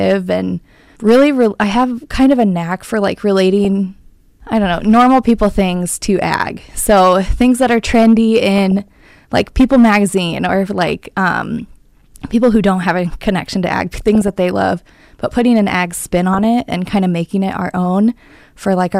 and really, re- I have kind of a knack for like relating, I don't know, normal people things to ag. So things that are trendy in like People Magazine or like um, people who don't have a connection to ag, things that they love, but putting an ag spin on it and kind of making it our own for like